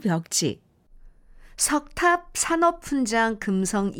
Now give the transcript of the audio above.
벽지. 석탑 산업훈장 금성